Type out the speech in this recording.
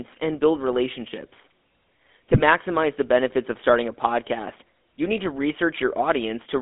and build relationships. To maximize the benefits of starting a podcast, you need to research your audience to